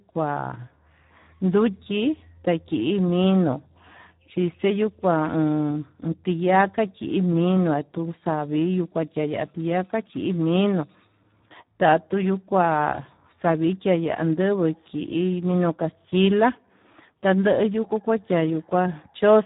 kua nduki taki mino, chixeyu kua oon tiyala ki mino tuu xavii yuu kuachia ya'a tiyaka kua kii mino tatu yuu kuá xavikia yandubu kii mino castila tamdeyu kua kua chuyu kuan, choxe